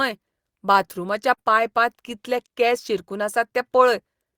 बाथरूमाच्या पायपांत कितले केंस शिरकून आसात तें पळय.